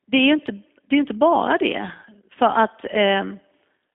det är ju inte, det är inte bara det. För att